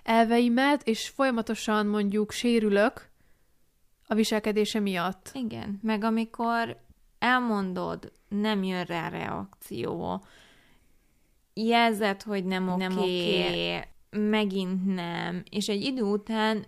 elveimet, és folyamatosan mondjuk sérülök a viselkedése miatt. Igen, meg amikor elmondod, nem jön rá reakció, Jelzett, hogy nem oké, megint nem, és egy idő után